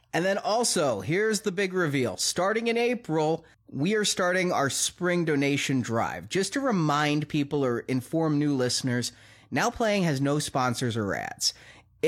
And then also, here's the big reveal. Starting in April, we are starting our spring donation drive. Just to remind people or inform new listeners, Now Playing has no sponsors or ads.